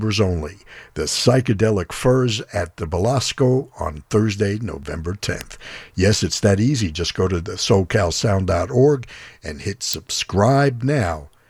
only, the Psychedelic Furs at the Belasco on Thursday, November 10th. Yes, it's that easy. Just go to the SoCalSound.org and hit subscribe now.